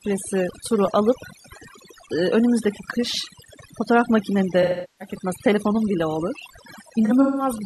Ekspresi turu alıp e, önümüzdeki kış fotoğraf makinende etmez telefonun bile olur. İnanılmaz bir